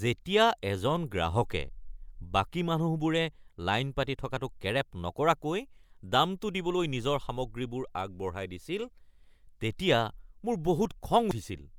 যেতিয়া এজন গ্ৰাহকে বাকী মানুহবোৰে লাইন পাতি থকাটো কেৰেপ নকৰাকৈ দামটো দিবলৈ নিজৰ সামগ্ৰীবোৰ আগবঢ়াই দিছিল তেতিয়া মোৰ বহুত খং উঠিছিল।